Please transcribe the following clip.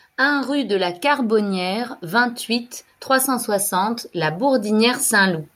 un rue de la Carbonniere, vingt-huit, trois cent soixante, La Bourdinière-Saint-Loup